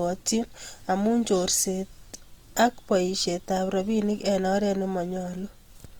amu chorset ak boisetab robinik eng oret ne monyolu